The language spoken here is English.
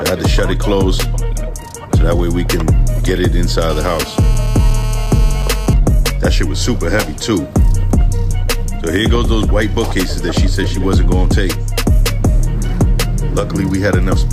had to shut it closed so that way we can get it inside the house. That shit was super heavy too. So here goes those white bookcases that she said she wasn't gonna take. Luckily, we had enough space